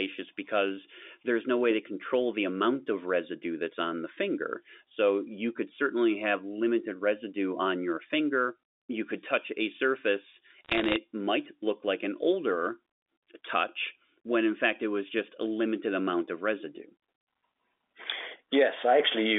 fallacious because there's no way to control the amount of residue that's on the finger. So you could certainly have limited residue on your finger. You could touch a surface and it might look like an older touch when in fact it was just a limited amount of residue. Yes, I actually